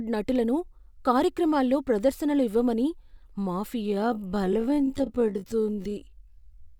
నటులను కార్యక్రమాల్లో ప్రదర్శనలు ఇవ్వమని మాఫియా బలవంతపెడుతుంది.